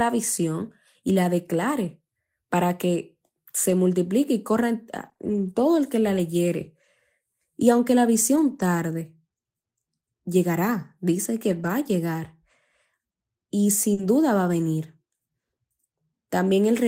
la visión y la declare para que se multiplique y corra todo el que la leyere. Y aunque la visión tarde, llegará, dice que va a llegar y sin duda va a venir. También él